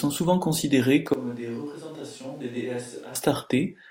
sont souvent considérées comme des représentations des déesses Astarté